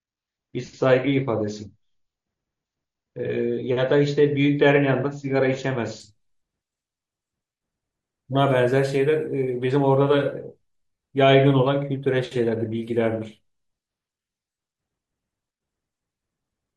Bir saygı ifadesi. Ee, ya da işte büyüklerin yanında sigara içemez. Buna benzer şeyler e, bizim orada da yaygın olan kültürel şeylerdir, bilgilerdir.